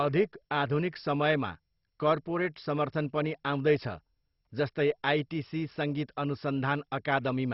अधिक आधुनिक समयमा, कर्पोरेट समर्थन पनि आउँदैछ, जस्तै, आइटिसी सङ्गीत अनुसन्धान अकादमीमा।